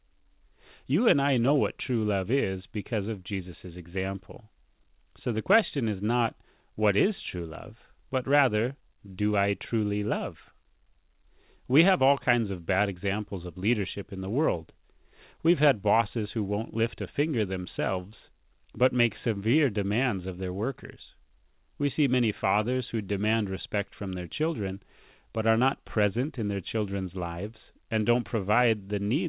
You and I know what true love is because of Jesus' example. So the question is not, what is true love, but rather, do I truly love? We have all kinds of bad examples of leadership in the world. We've had bosses who won't lift a finger themselves, but make severe demands of their workers. We see many fathers who demand respect from their children, but are not present in their children's lives and don't provide the needs